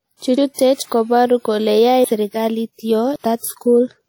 Chuchuchet kobaru kole yaene serikalit yo yataat skul